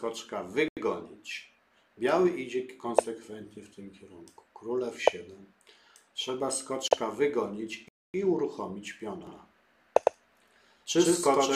skoczka wygonić. Biały idzie konsekwentnie w tym kierunku. Królew 7 trzeba skoczka wygonić i uruchomić piona. Czy skoczek dogoni